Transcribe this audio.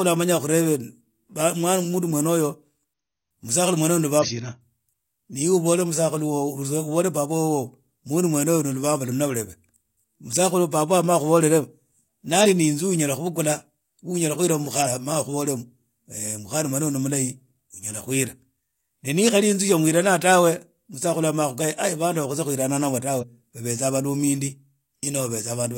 amanye akhulebe musakhule mwene uyu anoho mundu mwene uyo ni ivambo lina na ibe ubole musakhulu wobo obole baba mundu mwene uyu ni luvambo shina ana ibe ubole musakhulu ubole baba wobo musakhulu baba wobo na ni ali inze unyala khubukhula mukhana na akhubole mukhana uyu ni mulahi unyala khuila n ani ikhali inzu yaw inyala tawe musakhulu unyal khukhukhaya bandu habo khwirana nabo tawe babeza bakumindi inoho babeza bandu